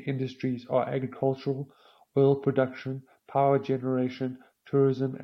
industries are agriculture, oil production, power generation, tourism,